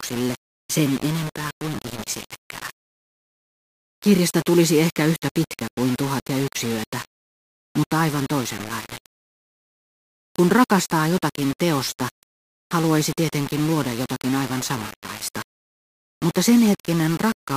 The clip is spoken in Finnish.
teoksille sen enempää kuin ihmisillekään. Kirjasta tulisi ehkä yhtä pitkä kuin tuhat ja yksi yötä, mutta aivan toisenlainen. Kun rakastaa jotakin teosta, haluaisi tietenkin luoda jotakin aivan samanlaista, mutta sen hetkinen rakkaus